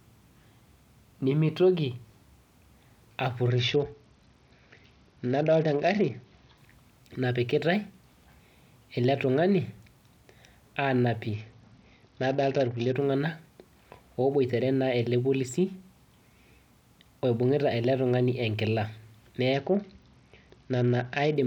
nemeitooki apuruisho. Nadolita enkaari napikiitai ele ltung'ani anaapie. Nadolita ilkulee ltung'anak obuatere naa elee lpolisi oibung'ita ele ltung'ani eng'ilaa. Neeku nena aidiim